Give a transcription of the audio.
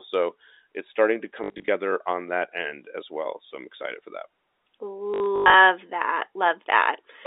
So it's starting to come together on that end as well. So I'm excited for that. Love that. Love that.